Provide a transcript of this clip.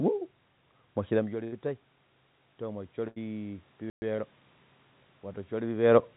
wow. Mo shidam shori pipe to mo shori pipero wato shori pipero